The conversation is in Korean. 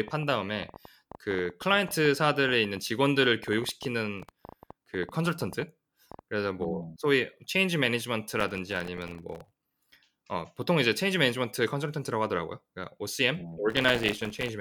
도입한 다음에 그 클라이언트사들에 있는 직원들을 교육시키는 그 컨설턴트 그래서 뭐 음. 소위 체인지 매니지먼트라든지 아니면 뭐 어, 보통 이제 체인지 매니지먼트 컨설턴트라고 하더라고요. 그러니까 OCM, 음. Organization Change